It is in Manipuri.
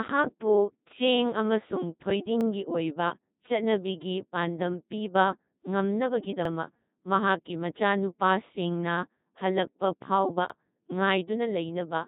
ꯃꯍꯥꯛꯄꯨ ꯆꯦꯡ ꯑꯃꯁꯨꯡ ꯊꯣꯏꯗꯤꯡꯒꯤ ꯑꯣꯏꯕ ꯆꯠꯅꯕꯤꯒꯤ ꯄꯥꯟꯗꯝ ꯄꯤꯕ ꯉꯝꯅꯕꯒꯤꯗꯃꯛ ꯃꯍꯥꯛꯀꯤ ꯃꯆꯥꯅꯨꯄꯥꯁꯤꯡꯅ ꯍꯜꯂꯛꯄ ꯐꯥꯎꯕ ꯉꯥꯏꯗꯨꯅ ꯂꯩꯅꯕ